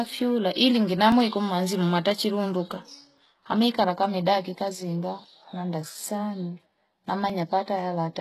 fula. Ili nginamuiku manzi mumata chirunduka. Hamikara kamidagi kazi inga. Nandasami. Namanya pata alatafu.